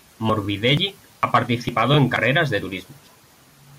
Morbidelli ha participado en carreras de turismos.